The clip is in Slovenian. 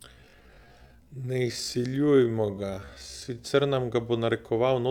Ne izsiljujmo ga, sicer nam ga bo narekoval